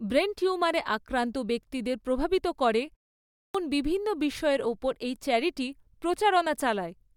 Brain টিউমারে আক্রান্ত ব্যক্তিদের প্রভাবিত করে এমন বিভিন্ন বিষয়ের ওপর এই চ্যারিটি প্রচারণা চালায়।